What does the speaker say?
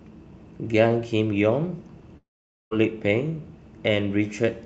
Gan Kim Yong Lik Peng and Richard